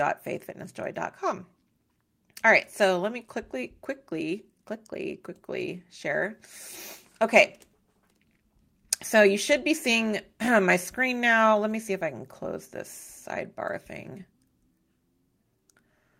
www.faithfitnessjoy.com all right so let me quickly quickly quickly quickly share Okay. So you should be seeing my screen now. Let me see if I can close this sidebar thing.